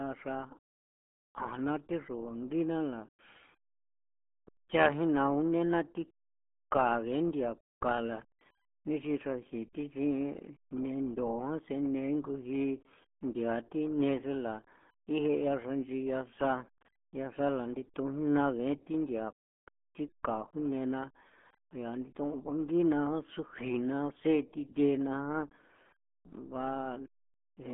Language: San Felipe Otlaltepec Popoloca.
xra jaa'na thi xro bangina la cha jien na unena thika ngee nthia kala nixi xra jii thi sii nendo sene nguji nthia thi ne senla ijean xranchi yasa yasa la ninthu jnaa ngee thi nthia thika june na nyaa ndithon bangi na sujina see thi theenaja ba ngee